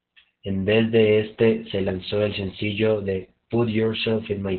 En vez de este, se lanzó el sencillo de "Put yourself in my